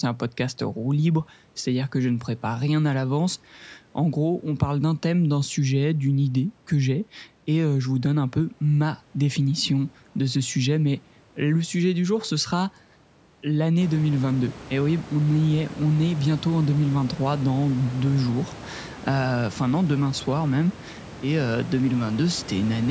un podcast roue libre, c'est-à-dire que je ne prépare rien à l'avance. En gros, on parle d'un thème, d'un sujet, d'une idée que j'ai et euh, je vous donne un peu ma définition de ce sujet. Mais le sujet du jour, ce sera l'année 2022. Et eh oui, on est, on est bientôt en 2023 dans deux jours. Euh, enfin non, demain soir même. Et 2022, euh, c'était une année,